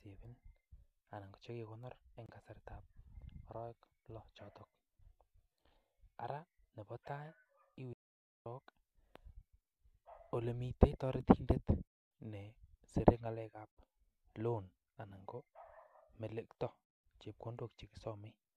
kiisaven anan ko shekiikonor en kasartab arawek lo choto. Ara nebo tai iwendi korong ole miten toretindet ne sire ng'alekab loan anan ko melekto chepkondok che kisome.